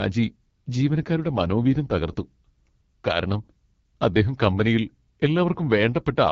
രാജി ജീവനക്കാരുടെ മനോവീര്യം തകർത്തു, കാരണം അദ്ദേഹം കമ്പനിയിൽ എല്ലാവർക്കും വേണ്ടപ്പെട്ട